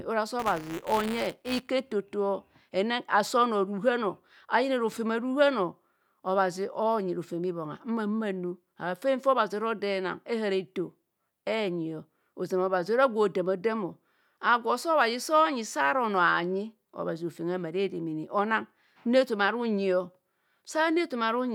ora for obhazi onu iko eto asa onoo ruhano. Ayina rojem a ruhan o anu ethoma runyi and ame oro sa onyi ahumo avaana ono dudu saanu ethoma runyi